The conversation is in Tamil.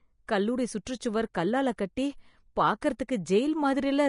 கல்லூரி சுற்றுச் சுவர் கல்லால கட்டி, பாக்கறதுக்கு ஜெயில் மாதிரில்ல